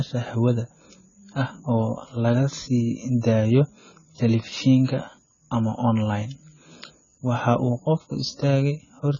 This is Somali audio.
hawada. Hawada xigta ee waa mid aad u deggan,